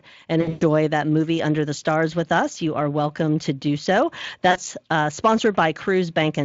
and enjoy that movie under the stars with us, you are welcome to do so. That's uh, sponsored by Crews Bank and